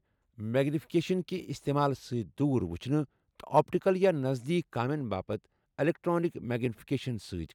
magnification كہِ استیمال سۭتۍ دوٗر وُچھنہٕ تہٕ آپٹَكل یا نزدیك كامین باپت ایلیكٹرنِك میگنِفِكیشن سۭتۍ